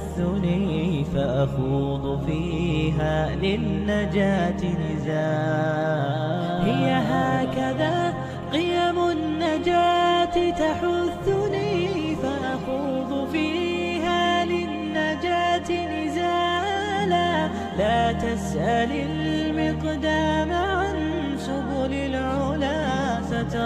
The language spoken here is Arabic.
تحثني فأخوض فيها للنجاة نزالا هي هكذا قيم النجاة تحثني فأخوض فيها للنجاة نزالا لا تسأل المقدام عن سبل العلا